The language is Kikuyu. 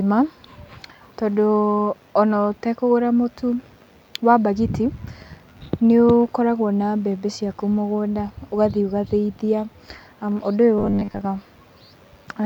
ngima tondũ ona ũtekũgũra mũtu wa mbagiti nĩ ũkoragwo na mbembe ciaku mũgũnda ũgathi ũgathĩithia. Ũndũ ũyũ wonekaga